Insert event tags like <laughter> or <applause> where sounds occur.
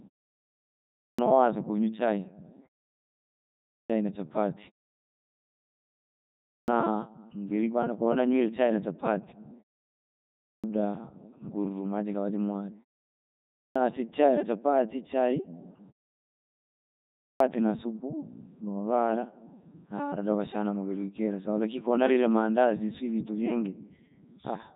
nawaza kunywa chai, ichai na chapatti. nonaa mvirii kwane konanywire chai na chapatti, labda, unkuruu maajikawa jimware, konaa sichai na chapatti chai, chapatti na supu, novaa, nahara ukashana muviri akire sawa lakini konariri mandazi sijui vintu vingi. <hesitation>